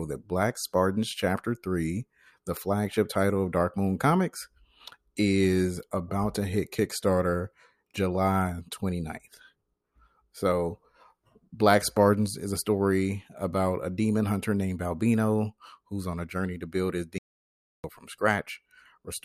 that Black Spartans Chapter 3, the flagship title of Dark Moon Comics, is about to hit Kickstarter July 29th. So, Black Spartans is a story about a demon hunter named Balbino, who's on a journey to build his demon guild from scratch, restore